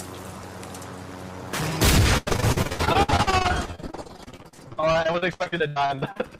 Ah! Alright, I wasn't expecting to die in